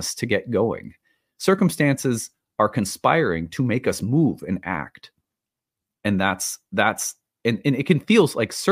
us to get going circumstances are conspiring to make us move and act and that's that's and, and it can feel like